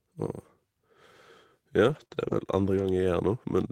Og, ja, det er vel andre gang jeg er her nå, men